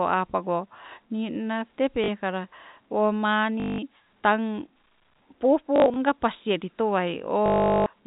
apago, ninna tee peekala o mani tang. Popo nga pas elitoai oh,